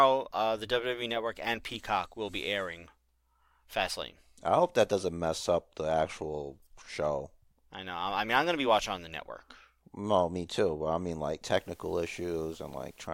Tomorrow, uh, the WWE Network and Peacock will be airing Fastlane. I hope that doesn't mess up the actual show. I know. I mean, I'm going to be watching on the network. No, me too. But I mean, like technical issues and like